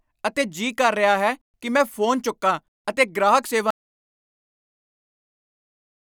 ਅਤੇ ਜੀ ਕਰ ਰਿਹਾ ਹੈ ਕਿ ਮੈਂ ਫੋਨ ਚੁੱਕਾਂ ਅਤੇ ਗ੍ਰਾਹਕ ਸੇਵਾ